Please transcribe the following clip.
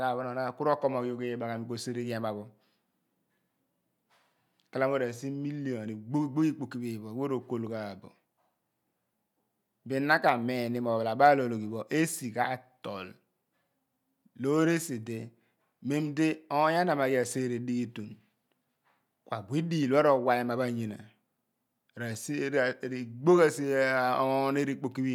opho onaghan ku ro ko mogh iibagha mi ko sere ema pho khala mo ra si milion ni igbogh igbogh ikpoki phi pho awa ro kol ghaagh bo bin naka miin ni mo ophalabaal ologhi pho esi ka tol loor esi di mem dioony ana maghi asire dighiton ku abu iidiil pho ro wa ema pha anyina ri gbogh asio ooniir ikpoki pho